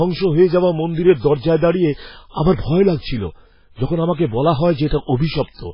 ধ্বংস হয়ে যাওয়া মন্দিরের দরজায় দাঁড়িয়ে আমার ভয় লাগছিল যখন আমাকে বলা হয় যে এটা অভিশপ্ত।